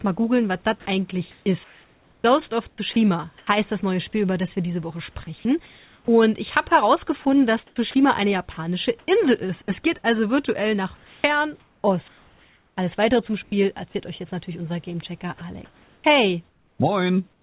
erstmal googeln, was das eigentlich ist. Ghost of Tsushima heißt das neue Spiel, über das wir diese Woche sprechen. Und ich habe herausgefunden, dass Tsushima eine japanische Insel ist. Es geht also virtuell nach Fernost. Alles weitere zum Spiel erzählt euch jetzt natürlich unser Gamechecker Alex. Hey! Moin!